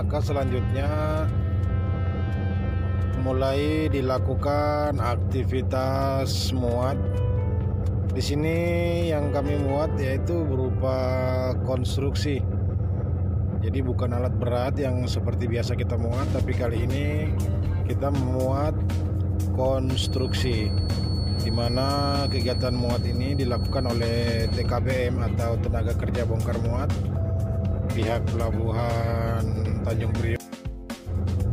maka selanjutnya mulai dilakukan aktivitas muat di sini yang kami muat yaitu berupa konstruksi jadi bukan alat berat yang seperti biasa kita muat tapi kali ini kita muat konstruksi di mana kegiatan muat ini dilakukan oleh TKBM atau tenaga kerja bongkar muat pihak pelabuhan Tanjung Priok.